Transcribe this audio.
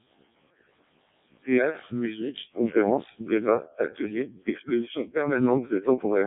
Théâtre, musique, conférences, débats, ateliers, expositions permanentes et temporaires...